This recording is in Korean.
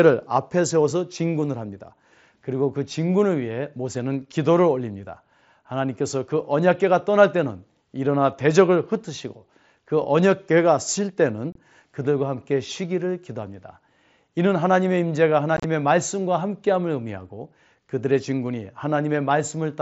앞에 세워서 진군을 합니다. 그리고 그 진군을 위해 모세는 기도를 올립니다. 하나님께서 그 언약궤가 떠날 때는 일어나 대적을 흩으시고 그 언약궤가 쉴 때는 그들과 함께 쉬기를 기도합니다. 이는 하나님의 임재가 하나님의 말씀과 함께함을 의미하고 그들의 진군이 하나님의 말씀을